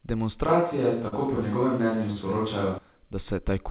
Demonstracije tako po njegovem mnenju sporočajo, da se